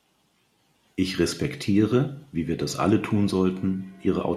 Ich respektiere wie wir das alle tun sollten ihre